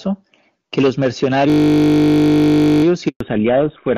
caso, que los mercenarios y los aliados fueran de confianza.